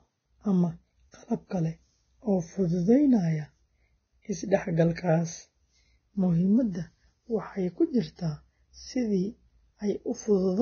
ama qalab kale oo fududeynaya is-dhexgalkaas. Muhiimadda waxay ku jirtaa sidii ay u fududeyn